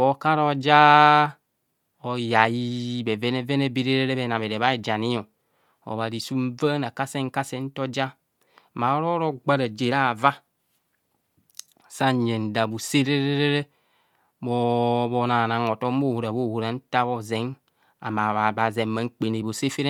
Gwo kuarojaa ayai bhevonevene bare bhenabhere bhaijame o, obhazi su vanaa kasen kasen nto ja, maa ororo gba raje ravan, sa nyeng that bhosaa re, re, re, bho nanang hotom bhaohava, bhaohara nta bhezeng bhang kpone nta bhosaa fe re